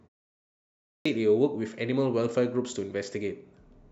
said IT would work with animal welfare groups to investigate